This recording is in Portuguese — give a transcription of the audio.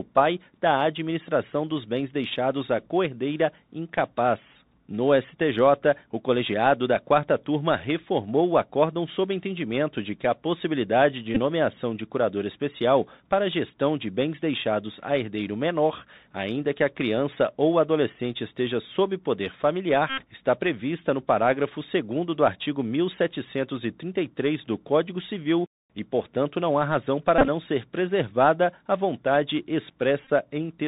pai da administração dos bens deixados à coerdeira incapaz. No STJ, o colegiado da quarta turma reformou o acórdão sob entendimento de que a possibilidade de nomeação de curador especial para gestão de bens deixados a herdeiro menor, ainda que a criança ou adolescente esteja sob poder familiar, está prevista no parágrafo 2 do artigo 1733 do Código Civil e, portanto, não há razão para não ser preservada a vontade expressa em